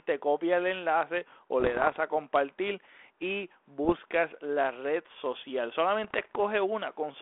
copia el enlace o le das a compartir y buscas la red social. Solamente escoge una, con